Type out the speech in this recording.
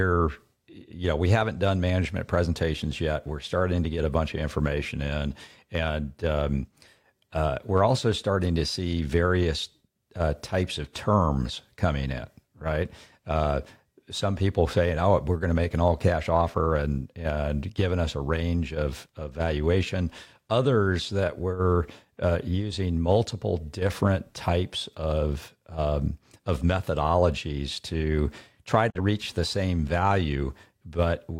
you know, we haven't done management presentations yet. We're starting to get a bunch of information in, and um, uh, we're also starting to see various uh, types of terms coming in, right? Uh, some people saying, "Oh, we're going to make an all cash offer," and and giving us a range of, of valuation others that were uh, using multiple different types of um, of methodologies to try reach the same value, but